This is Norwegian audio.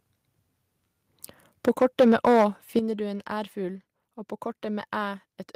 På kortet med Å, finner du en ærfugl, og på kortet med Æ et